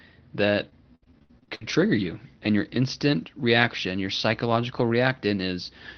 that could trigger you. And your instant reaction, your psychological reactance is,